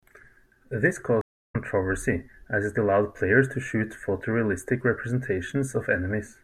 This caused controversy as it allowed players to shoot photorealistic representations of enemies.